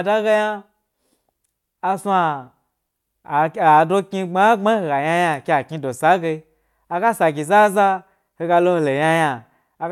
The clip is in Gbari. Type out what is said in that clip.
gbmada ge yna, asnu a'a do kni gbne gbne hega yna yna ke a kni do sa ge aga sa gi zaza woga lo wole yna-yna aga